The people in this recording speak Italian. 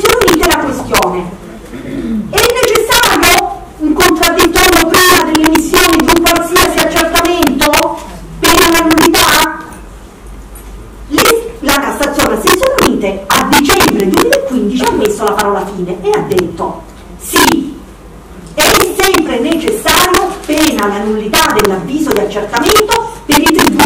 sezioni unite la questione un contraddittorio prima dell'emissione di un qualsiasi accertamento, pena la nullità? La Cassazione a Sezioni Unite a dicembre 2015 ha messo la parola fine e ha detto sì, è sempre necessario pena la nullità dell'avviso di accertamento per i tributi